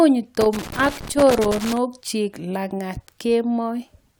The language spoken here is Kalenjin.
Tom ak choronoikchich lagat kemoi